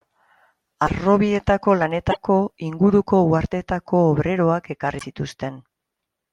Harrobietako lanetarako inguruko uharteetako obreroak ekarri zituzten.